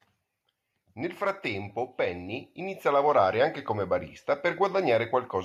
Nel frattempo Penny inizia a lavorare anche come barista per guadagnare qualcosa